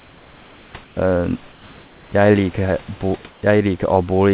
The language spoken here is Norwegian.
jeg liker bo Jeg liker å bor